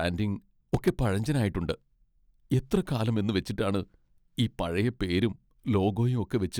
branding ഒക്കെ പഴഞ്ചനായിട്ടുണ്ട്, എത്ര കാലം എന്നുവെച്ചിട്ടാണ് ഈ പഴയ പേരും ലോഗോയും ഒക്കെ വെച്ച്